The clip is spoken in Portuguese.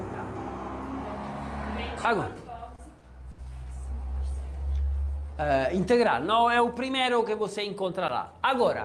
Eh, Agora. Uh, integral, não é o primeiro que você encontrará. Agora,